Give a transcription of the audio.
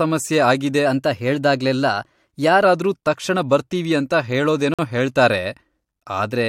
ಸಮಸ್ಯೆ ಆಗಿದೆ ಅಂತ ಹೇಳ್ದಾಗ್ಲೆಲ್ಲ ಯಾರಾದ್ರೂ ತಕ್ಷಣ ಬರ್ತೀವಿ ಅಂತ ಹೇಳೋದೇನೋ ಹೇಳ್ತಾರೆ, ಆದ್ರೆ